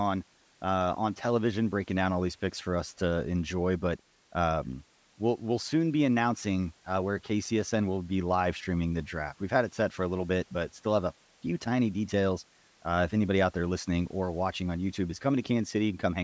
on uh, on television breaking down all these picks for us to enjoy. But um, we'll we'll soon be announcing uh, where KCSN will be live streaming the draft. We've had it set for a little bit, but still have a few tiny details. Uh, if anybody out there listening or watching on YouTube is coming to Kansas City, come hang